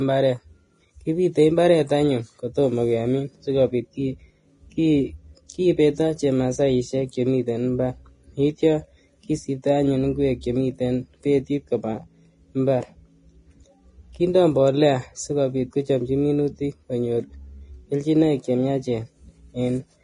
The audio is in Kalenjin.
imbaaret, kipite imbaret anyuun kotom kemin sikopit kipetio chemasaesiok chemitei imbar, nityo kisipto anyuun ingwek chemitei petiet koba imbaar, kiindo mbolea sikopit kochamchi minutik konyor kelchinoik eng miachen eng